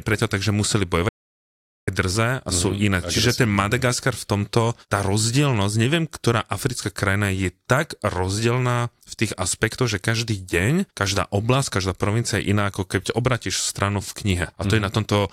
nepreťa, takže museli bojovať drzé a sú mm, iné. Agresie. Čiže ten Madagaskar v tomto, tá rozdielnosť, neviem, ktorá africká krajina je tak rozdielná v tých aspektoch, že každý deň, každá oblasť, každá provincia je iná, ako keď obratíš stranu v knihe. A to mm. je mhm. na tomto